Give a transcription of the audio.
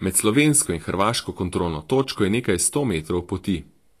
Med slovensko in hrvaško kontrolno točko je nekaj sto metrov poti.